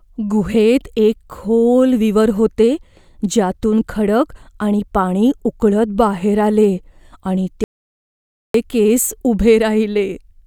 गुहेत एक खोल विवर होते ज्यातून खडक आणि पाणी उकळत बाहेर आले आणि केस उभे राहिले.